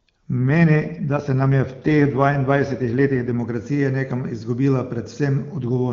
Meni, da se nam je v teh dvaindvajsetih letih demokracije nekam izgubila predvsem